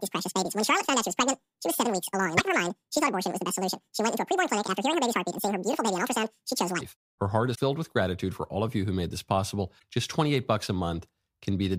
these precious babies. When Charlotte found out she was pregnant, she was seven weeks along. In the back of her mind, she thought abortion was the best solution. She went into a preborn clinic, and after hearing her baby's heartbeat and seeing her beautiful baby on ultrasound, she chose life. Her heart is filled with gratitude for all of you who made this possible. Just 28 bucks a month can be the